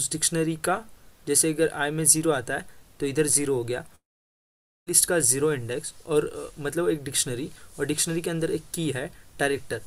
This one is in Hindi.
उस डिक्शनरी का जैसे अगर आई में ज़ीरो आता है तो इधर ज़ीरो हो गया लिस्ट का ज़ीरो इंडेक्स और मतलब एक डिक्शनरी और डिक्शनरी के अंदर एक की है डायरेक्टर